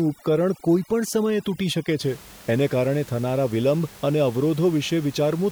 ઉપકરણ કોઈપણ સમયે તૂટી શકે છે. એને કારણે થનારા વિલંબ અને અવરોધો વિશે વિચારવું